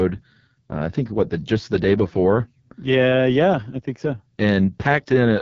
Uh, I think what the just the day before. Yeah, yeah, I think so. And packed in a,